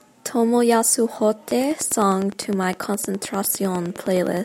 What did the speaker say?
tomoyasu hotei song to my concentración playlist